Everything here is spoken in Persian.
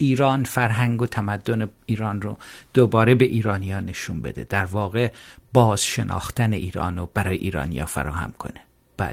ایران فرهنگ و تمدن ایران رو دوباره به ایرانیان نشون بده در واقع باز شناختن ایران رو برای ایرانیا فراهم کنه بله